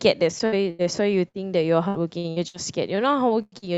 cat that's why that's why you think that you're hardworking you're just scared you're not hardworking you're